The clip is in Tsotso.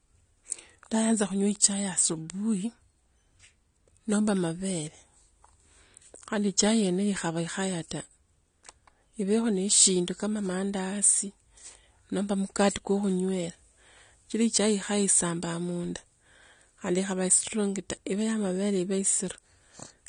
Ndayanza khuywe chai asubuyi, nomba mavere, khane chai yene ikhava ikhaya taa, evekho ne shindu kama maandasi nomba mkate khokhunywela chiri chai kheisamba mundaa khandi khava sturingi taa. ive ya mavere ivo isiro.